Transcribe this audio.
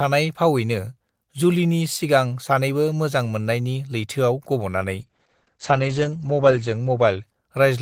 थानाय फावयैनो जुलिनि सिगां सानैबो मोजां मोननायनि लैथोआव गबनानै सानैजों मबाइलजों मबाइल